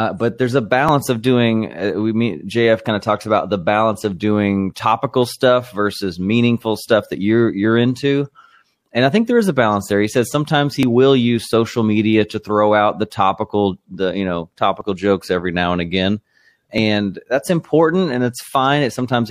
Uh, but there's a balance of doing. Uh, we meet JF kind of talks about the balance of doing topical stuff versus meaningful stuff that you're you're into and I think there is a balance there. He says sometimes he will use social media to throw out the topical, the you know, topical jokes every now and again, and that's important and it's fine. It sometimes